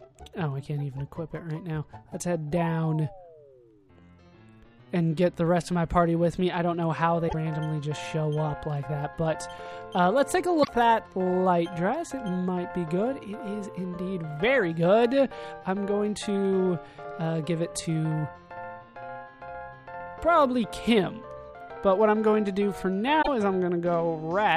oh, I can't even equip it right now. Let's head down and get the rest of my party with me. I don't know how they randomly just show up like that, but uh, let's take a look that light dress. It might be good. It is indeed very good. I'm going to uh, give it to probably Kim. But what I'm going to do for now is I'm going to go